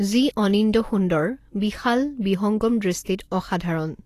যি অনিন্দ্যসুন্দৰ, বিশাল, বিহঙ্গম দৃষ্টিত অসাধাৰণ।